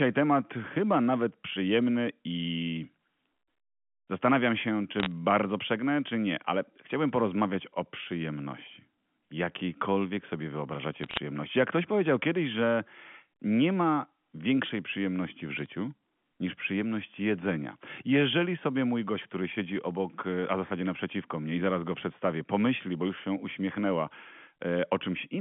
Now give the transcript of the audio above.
temat chyba nawet przyjemny i zastanawiam się, czy bardzo przegnę, czy nie, ale chciałbym porozmawiać o przyjemności. Jakiejkolwiek sobie wyobrażacie przyjemności. Jak ktoś powiedział kiedyś, że nie ma większej przyjemności w życiu niż przyjemność jedzenia. Jeżeli sobie mój gość, który siedzi obok, e, a w zasadzie naprzeciwko mnie i zaraz go przedstawię, pomyśli, bo już się uśmiechnęła e, o czymś